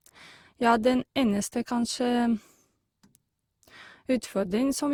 Ja, den eneste, kanskje, utfordring som